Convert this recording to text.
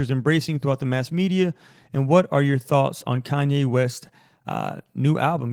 is embracing throughout the mass media? And what are your thoughts on Kanye West's uh, new album,